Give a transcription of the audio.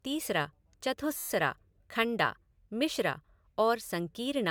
तीसरा, चथुसरा, खंडा, मिश्रा और संकीरना